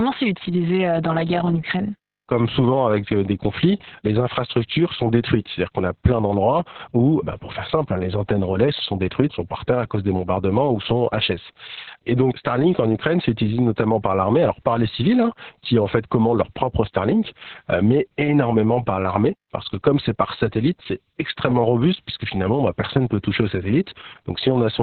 c'est utilisé euh, dans la guerre en Ukraine comme souvent avec euh, des conflits, les infrastructures sont détruites. C'est-à-dire qu'on a plein d'endroits où, bah, pour faire simple, hein, les antennes relais sont détruites, sont par terre à cause des bombardements ou sont HS. Et donc Starlink en Ukraine, c'est utilisé notamment par l'armée, alors par les civils, hein, qui en fait commandent leur propre Starlink, euh, mais énormément par l'armée, parce que comme c'est par satellite, c'est extrêmement robuste, puisque finalement, bah, personne ne peut toucher au satellite. Donc si on a son